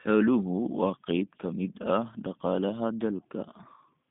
Xooluhu waa qayb ka mid ah dhaqaalaha dalka.